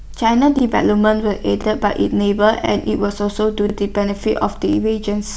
China development were aided by IT neighbour and IT was also to the benefit of the regions